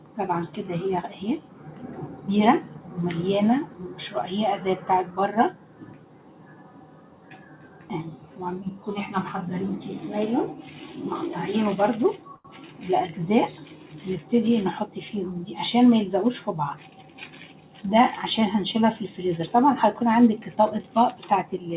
طبعا كده هي اهي كبيرة ومليانة مش رقيقة زي بتاعت بره نكون احنا محضرين كيس نايلون مقطعينه برضو لاجزاء نبتدي نحط فيهم دي عشان ما يلزقوش في بعض ده عشان هنشيلها في الفريزر طبعا هيكون عندك طبقه بتاعت الفريزر